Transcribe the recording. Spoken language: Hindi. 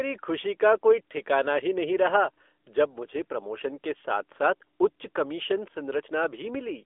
ख़ुशी का कोई ठिकाना ही नहीं रहा जब मुझे प्रमोशन के साथ साथ उच्च कमीशन संरचना भी मिली।